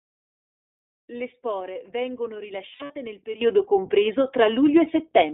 Le spore vengono rilasciate nel periodo compreso tra luglio e settembre.